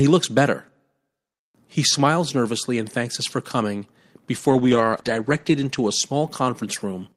he looks better. He smiles nervously and thanks us for coming before we are directed into a small conference room